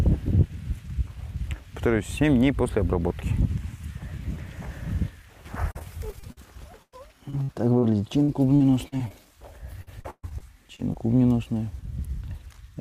Повторюсь, 7 дней после обработки. Вот так выглядит чина клубниносная. Чина клубниносная.